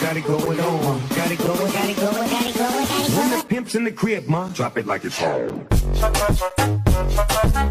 got it going on, got it going, got it going, got it going, got it going. When the pimp's in the crib, ma, drop it like it's home.